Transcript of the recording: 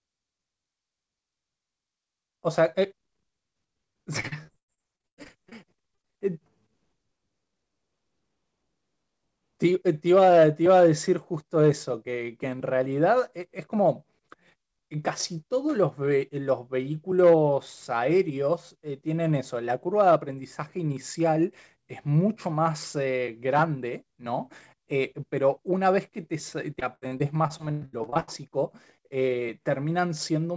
O sea, eh, te, eh, te iba, te iba a decir justo eso, que, que en realidad e- es como... Casi todos los, ve- los vehículos aéreos eh, tienen eso. La curva de aprendizaje inicial es mucho más eh, grande, ¿no? Eh, pero una vez que te, sa- te aprendes más o menos lo básico, eh, terminan siendo